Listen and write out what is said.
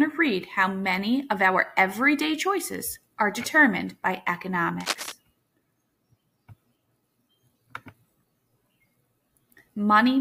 to read how many of our everyday choices are determined by economics. Money